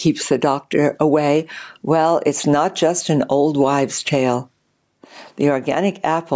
keeps the doctor away. Well, it's not just an old wives' tale. The organic apple